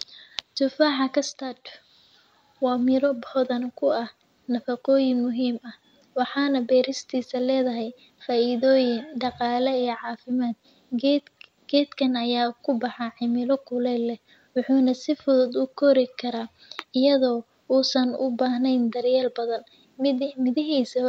Tufaxa kaastad waa miro baadan ku ah nafaqoyin muhiim u ah waxana baristisa, ladahay faidyin daqali iyo cafimad, gadkan ay ku baxa cimal kulal lah wax nah si fudud ku gorikaraah ayado oo saan ubahnan, in daryal badan mirihisa